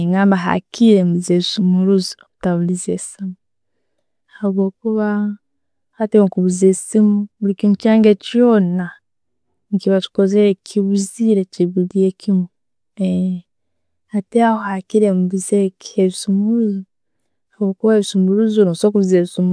nengamba hakiri mbuza ebisumurizo ntabulize esiimu habwokuba hati bwo kubuza esiimu, bulikimu ekyange kyona, nechiba chikozereki, kibuziire kimu. Hati aho, akiri mbuza ebisumurizo. Habwokuba, no sobora kubuza